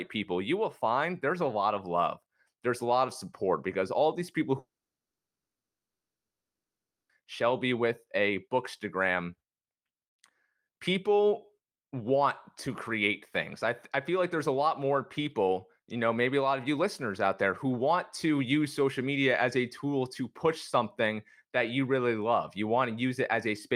people, you will find there's a lot of love. There's a lot of support because all these people who Shelby with a bookstagram. People want to create things. I, I feel like there's a lot more people, you know, maybe a lot of you listeners out there who want to use social media as a tool to push something that you really love. You want to use it as a space